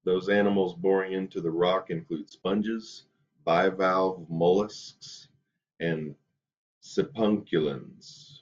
Those animals boring into the rock include sponges, bivalve mollusks, and sipunculans.